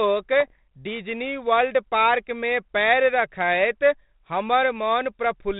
Disney World पार्कमे पैर रखैत हमर मन प्रफुल्लित